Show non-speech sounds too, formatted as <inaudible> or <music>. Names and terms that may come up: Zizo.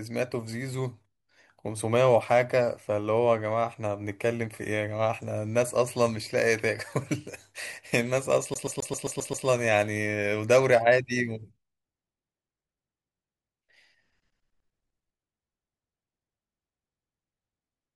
سمعته في زيزو 500 وحاجة فاللي هو يا جماعة احنا بنتكلم في ايه يا جماعة احنا الناس اصلا مش لاقية تاكل <laughs> الناس اصلا يعني دوري عادي